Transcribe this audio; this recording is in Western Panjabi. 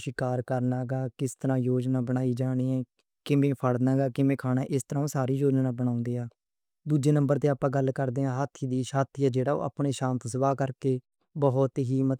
شکار کرنا، کیویں پھڑنا، کیویں کھانا، اس طرح ساریاں یوجناں بناؤندے ہن۔ دوجے نمبر تے اپاں گل کردے ہاتھی جڑا سنت سوبھاؤ کرکے بہت ہمتلا